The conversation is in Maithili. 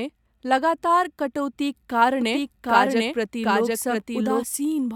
लगातार कटौतीक कारणेँ काजक प्रति लोकसभ उदासीन